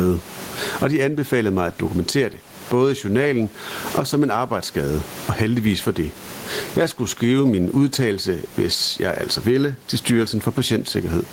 Og de anbefalede mig at dokumentere det, både i journalen og som en arbejdsskade, og heldigvis for det. Jeg skulle skrive min udtalelse, hvis jeg altså ville, til Styrelsen for Patientsikkerhed.